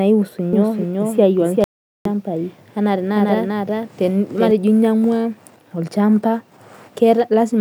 nyoo, esiai olchambai. Enaa tanakata matejo inyang'ua olchamba, keeta lasima